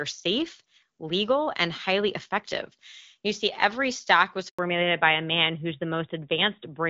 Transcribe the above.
safe, legal, and highly effective. You see, every stack was formulated by a man who's the most advanced